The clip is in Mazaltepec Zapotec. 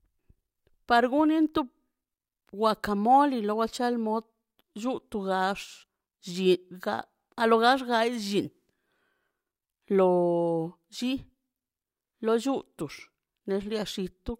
par goninto waka mole na wal cha molt llutu gax llet ga a lo gax ga llet lo lli lo llutux nex lia llutux